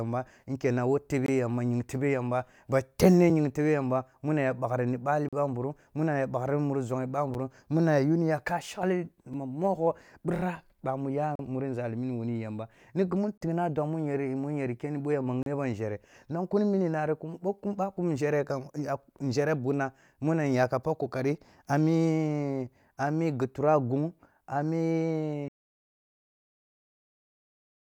yamba, nkenna wo tebe yamba, ying tebe yamba ba tenne ying tebe yamba muna ya bakhini bali bambu rum, muna ya bakhri ni zoghi ba mbunum muna ya yuniya ka shagli ma mogho bira ba bamu ya muri nzali nuri wani yamba ni gumu ntigh ni a duam mu nyeri-mu nyeri kunni bo yam ba ghebam nzhere, nong kuni nuninari kuna b akum nzhere, nyaka pak kokari a mia mi gi tura gung, a mi